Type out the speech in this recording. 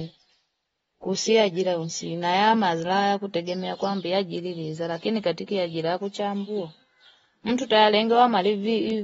usiajira usi na mazira aya kutegemea kwamba jaririza lakini katika ajira kuchambua mtu tayari lenga maliviwii